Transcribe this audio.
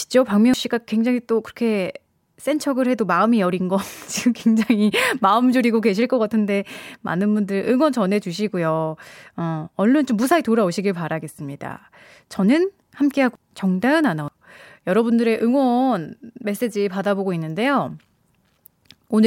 아시죠? 박명수 씨가 굉장히 또 그렇게 센 척을 해도 마음이 여린 거 지금 굉장히 마음 졸이고 계실 것 같은데 많은 분들 응원 전해주시고요. 어, 얼른 좀 무사히 돌아오시길 바라겠습니다. 저는 함께하고 정다은 아나운서예요. 여러분들의 응원 메시지 받아보고 있는데요. 오늘이